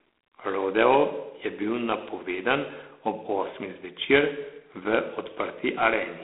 Rodeo je bil napovedan ob osmih zvečer v odprti areni.